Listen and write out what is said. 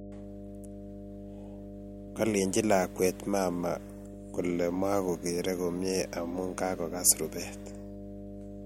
Kolenji lakwet mama kole magogere komnyei amu kakogas rubet